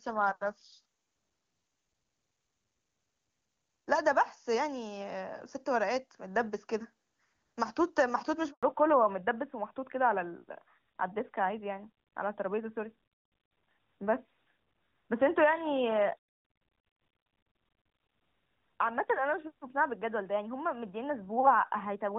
لسه ما اعرفش لا ده بحث يعني آه، ست ورقات متدبس كده محطوط محطوط مش معروض كله هو متدبس ومحطوط كده على ال... على الديسك عادي يعني على الترابيزه سوري بس بس انتوا يعني عامة انا مش مقتنعة بالجدول ده يعني هما مدينا اسبوع هيتابعونا